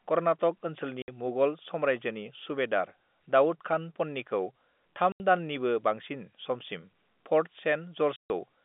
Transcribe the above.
कर्नाटक ओनसोलनि मुगल साम्रायजोनि सुबेदार दाऊद खान पन्नीखौ थाम दाननिबो बांसिन समसिम फर्ट सेन्ट जर्जखौ